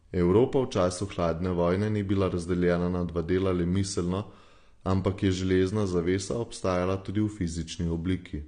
Evropa v času hladne vojne ni bila razdeljena na dva dela le miselno, ampak je železna zavesa obstajala tudi v fizični obliki.